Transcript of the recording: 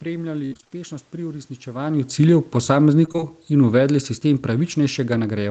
spremljali uspešnost pri uresničevanju ciljev posameznikov in uvedli sistem pravičnejšega nagrajevanja,